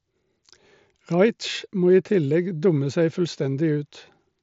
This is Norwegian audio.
Raich må i tillegg dumme seg fullstendig ut.